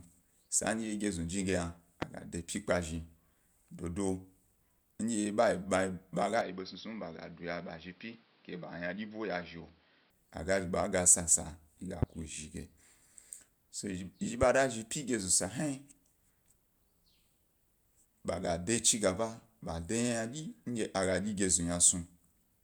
san dye geznujni ge yna a ga de epyi kpe zhi, dodo ndye, bag a yi besnusnu yi be ga duya ḃalo pyi ke ba ynadyi bwo yazho a ga zhi ḃa ga sasa gig a ku zhi ge. Yi zhi ḃa da zhi pyi genznu sa hnayi, ḃade bedyi ḃa snu ynadyi ndye a ga dyi geznu ynasnu,